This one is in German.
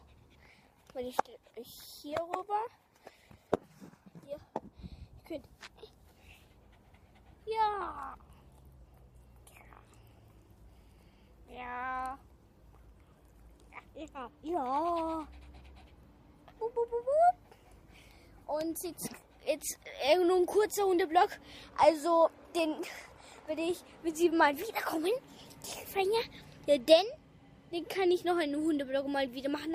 Und ich stelle euch hier rüber. Hier. Ihr könnt. Ja! Ja. Ja. Ja. Bup, bup, bup, Und jetzt, jetzt nur ein kurzer Hundeblock. Also, den werde ich mit sie Mal wiederkommen. Ja, denn den kann ich noch einen Hundeblock mal wieder machen.